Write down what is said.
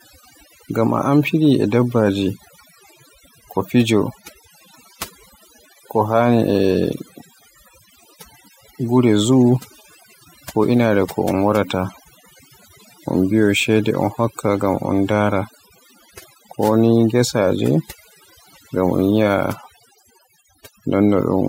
ngam un amfiri e dabbaji ko fijo, ko haani e gure zoo, ko inaare ko waraata un biyo ceede un hokka ngam daara, ko ni gese ngam un yi'a, non no,